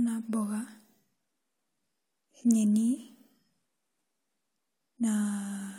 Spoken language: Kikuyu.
mboga, nyeni naa